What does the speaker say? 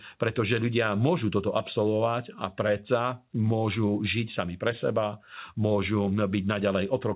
pretože ľudia môžu toto absolvovať a predsa môžu žiť sami pre seba, môžu byť naďalej otrokmi